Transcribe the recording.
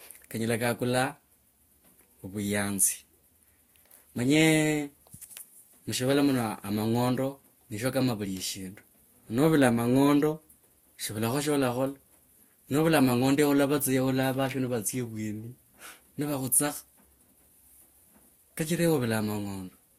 kanyela kakula vuyanzi. Omanye mushivala muno ama amang’ondo nisho kama vuli shindu novula mang’ondo ewe olava tsa yahoo olalola vasho nivatsia iuweni nivokhutseka kachira ewe ovula amang’ondo.